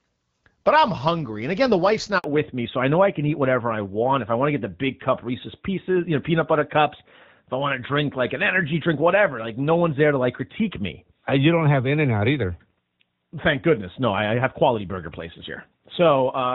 But I'm hungry. And again, the wife's not with me. So I know I can eat whatever I want. If I want to get the big cup Reese's pieces, you know, peanut butter cups, if I want to drink like an energy drink, whatever, like no one's there to like critique me. Uh, you don't have In and Out either. Thank goodness. No, I, I have quality burger places here. So,